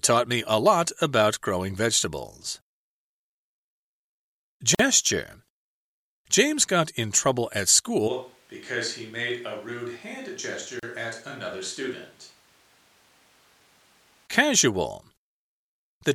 taught me a lot about growing vegetables. Gesture. James got in trouble at school because he made a rude hand gesture at another student. Casual. The